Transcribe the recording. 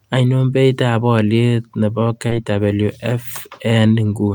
Ainon beit ab oliet nebo kwft eng' ing'uni